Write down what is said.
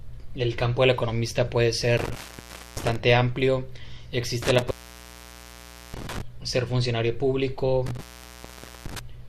el campo del economista puede ser bastante amplio. Existe ser funcionario público,